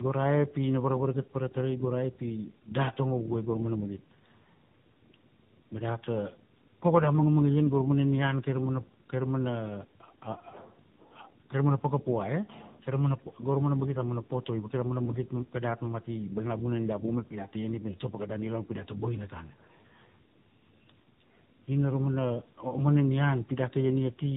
go ra e, pi ina warawaragat pa ra tarai pi data ngo vue go ra mana magit. ma data koko da mangamanga ian go ra mana nian kai ra mana, kai ra mana kai ra mana paka pua e. kai ra mana, go ra mana magit a mana potoi wakir a mana magit kadat mamati balanagunan da vaome pi data ian ia pi na to pa kada nilaun pi data boina tana. nina ra mana mana nian pi data ian ia ati